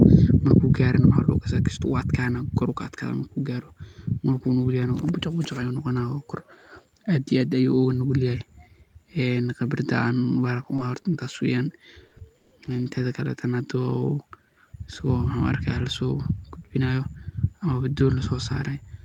marku garoh maxa lagukasi wuu adganah kor ayu kaadganah marku nugulyahay bujoq bujoq ayunoqonah kor aad iyo aad ayu ugu nugulyahay ee qebarda ee bahalkana u hayao wa intaas weeyan tetha kaleto handu waxan laso gudbinayo doon lasosaray